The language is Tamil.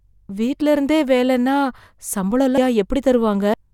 வீட்ல இருந்தே வேலைன்னா சம்பளம்லாம் சரியா எப்படித் தருவாங்க?